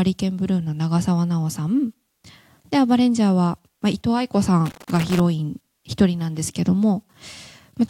リケンブルーの長澤奈緒さん。で、アバレンジャーは、まあ、伊藤愛子さんがヒロイン一人なんですけども、まあ、